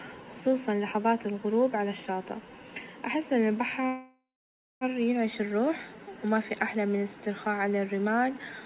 اللعب، وجودها معاك يعطيك إحساس بالأمان، والرفقة، غير كذا يخلونك دايمًا مبتسمين الكلاب تحس -إ-